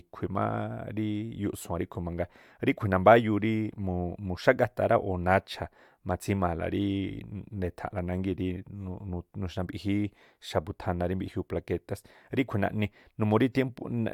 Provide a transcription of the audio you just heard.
mi̱khui̱ má ríí yuꞌsua̱n riꞌkhui̱ mangaa. Ríꞌkhui̱ nambáyuu rí muuꞌ- muxágataa- rá o̱ nacha ma̱tsima̱a̱la ríí ne̱tha̱nꞌla nángii̱n rí nuꞌnu- nuxnambiꞌjíí- xa̱bu̱ tha̱na rí mbiꞌjiuu plaquétás rí̱khui̱ naꞌni numuu rí tiémpú naꞌ-